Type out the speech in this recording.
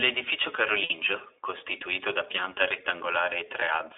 Dell'edificio carolingio costituito da pianta rettangolare e tre